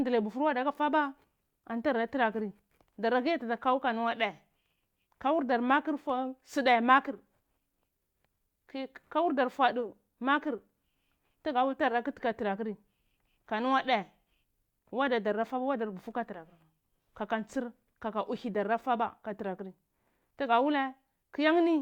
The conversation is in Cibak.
dla bufur wada dara fava anti dara tra kri dara vi atilaukau nuwa dae kaur dar makr fwodu sdae makr ki kaur dar fwodu makr tga wul tdara kt ka tra akri ka nuwa dae wada dar da fa wada bufu ka tra kakantar kaka uhi dar da fava ka tra kri tge wulae kyanni